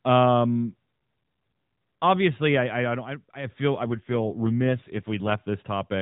Um, obviously, I, I, I don't I, I feel I would feel remiss if we left this topic,